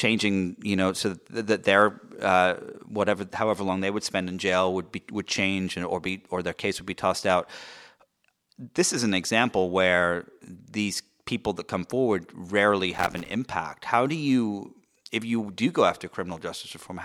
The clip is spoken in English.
changing you know so that their uh, whatever however long they would spend in jail would be would change and, or be or their case would be tossed out this is an example where these people that come forward rarely have an impact how do you if you do go after criminal justice reform